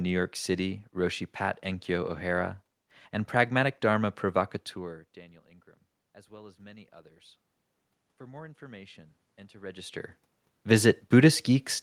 New York City, Roshi Pat Enkyo O'Hara, and pragmatic Dharma provocateur Daniel Ingram, as well as many others. For more information, and to register, visit BuddhistGeeks.com